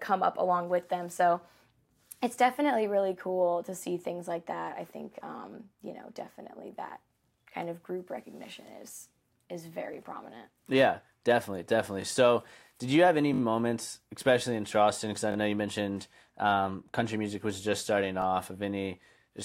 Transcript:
come up along with them so it's definitely really cool to see things like that. I think um, you know definitely that kind of group recognition is is very prominent. Yeah, definitely, definitely. So, did you have any moments, especially in Charleston, because I know you mentioned um, country music was just starting off, of any just